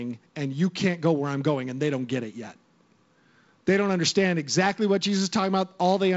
and you can't go where I'm going. And they don't get it yet. They don't understand exactly what Jesus is talking about. All they